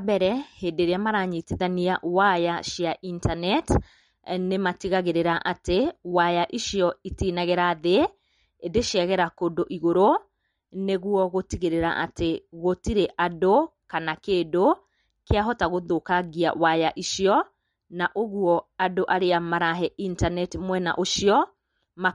mbere, hĩndĩ ĩrĩa marantitithania waya cia internet nĩmatigagĩrĩra atĩ waya icio itinagera thĩ, ĩndĩ ciagera kũndũ igũrũ nĩguo gũtigĩrĩra atĩ gũtirĩ andũ kana kĩndũ kĩahota gũthũkangia waya icio, na ũguo andũ arĩa marahe internet mwena ũcio